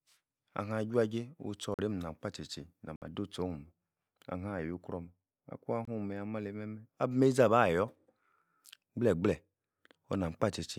ahan-juajei, uh-tchi-oreim nam-kpah tchi-tchi adu-tchorhn-meh, ahan-yui-kroh meh, akuan-fu, meyi ah-meh-ali meh-meh. abi-meizi, abah-yor, gbleh-gble, oh-nam-kpah tchi-tchi,